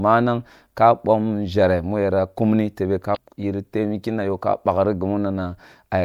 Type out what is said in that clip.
manang ka bom nzhere mu yara kumni tebe ka yiri temeki na yo tebe ka baghro gimu na na ciyer